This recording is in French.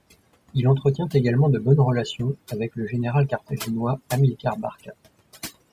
Il entretient également de bonnes relations avec le général carthaginois Hamilcar Barca.